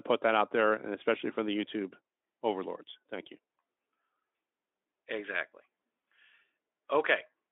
to put that out there and especially for the YouTube overlords. Thank you. Exactly. Okay.